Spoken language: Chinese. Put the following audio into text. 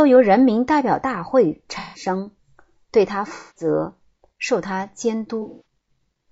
都由人民代表大会产生，对它负责，受它监督。